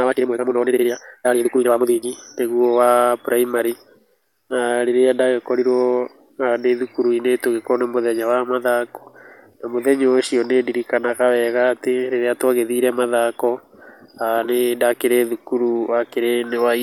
wakĩrĩ mwega mũno, nĩ rĩrĩa ndarĩ thukuruinĩ wa mũthingi, nĩguo wa [primary, na rĩrĩa ndagĩkorirwo ndĩthukuru - inĩ tũgĩkorwo nĩ mũthenya wa mathako, na mũthenya ũcio nĩ ndirikanaga wega atĩ rĩrĩa twagĩthire mathako, nĩ ndakĩrĩ thukuru wa kĩrĩ nĩ wa